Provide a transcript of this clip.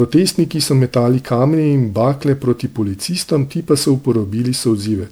Protestniki so metali kamenje in bakle proti policistom, ti pa so uporabili solzivec.